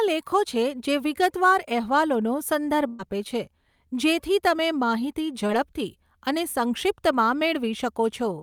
લેખો છે જે વિગતવાર અહેવાલોનો સંદર્ભ આપે છે, જેથી તમે માહિતી ઝડપથી અને સંક્ષિપ્તમાં મેળવી શકો છો.